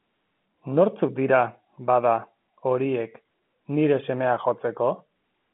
Nortzuk dira, bada, horiek, nire semea jotzeko?